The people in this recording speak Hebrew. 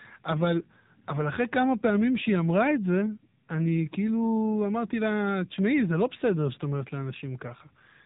אבל... אבל אחרי כמה פעמים שהיא אמרה את זה, אני כאילו אמרתי לה, תשמעי, זה לא בסדר שאת אומרת לאנשים ככה.